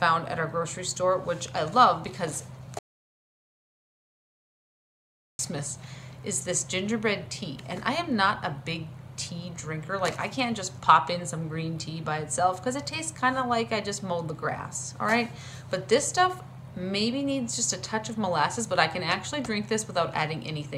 found at our grocery store, which I love because Christmas, is this gingerbread tea. And I am not a big tea drinker. Like, I can't just pop in some green tea by itself because it tastes kind of like I just mowed the grass. All right. But this stuff, maybe needs just a touch of molasses, but I can actually drink this without adding anything